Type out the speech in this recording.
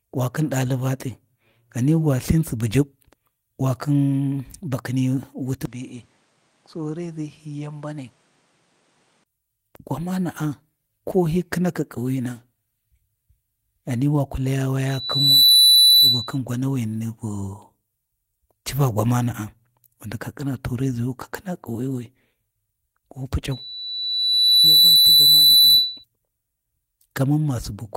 wakhin ɗaali Valthi, ghani wa lthimi subu jubb wakhin bakhini wut be’e, so reʒi hi yan mbanai. Gwamana’a ko hi khinakhi ƙuwina ghani wa ku laya waya khinwi sabo khin gwanawani bu cuva gwamana’a, wu ndaka ƙhina tu reʒi wu kakhina ƙuwiwi, wu PuC’au, yawan ci gwamana’a, kaman masubu